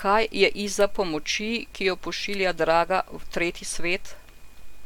Kaj je izza pomoči, ki jo pošilja draga v tretji svet?